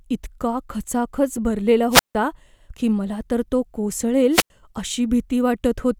इतका खचाखच भरलेला होता की मला तर तो कोसळेल अशी भीती वाटत